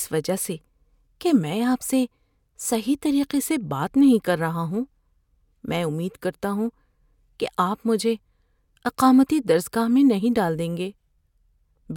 وجہ سے کہ میں آپ سے صحیح طریقے سے بات نہیں کر رہا ہوں، میں امید کرتا ہوں کہ آپ مجھے اقامتی درس گاہ میں نہیں ڈال دیں گے؟